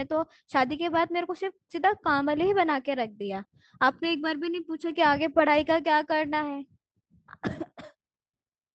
तो शादी के बाद मेरे को सिर्फ सीधा काम वाले ही बना के रख दिया आपने एक बार भी नहीं पूछा कि आगे पढ़ाई का क्या करना है